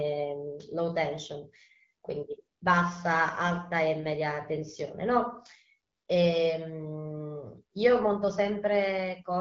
e mh, low tension, quindi bassa, alta e media tensione, no? Ehm, io monto sempre